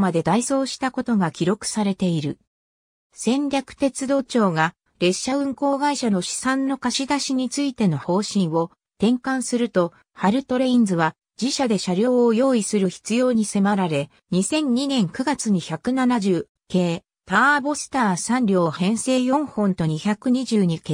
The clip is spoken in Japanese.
まで代走したことが記録されている。戦略鉄道庁が列車運行会社の資産の貸し出しについての方針を転換すると、ハルトレインズは自社で車両を用意する必要に迫られ、2002年9月に170系、ターボスター3両編成4本と222